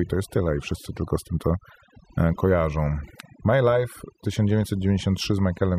i to jest tyle i wszyscy tylko z tym to e, kojarzą. My Life 1993 z Michaelem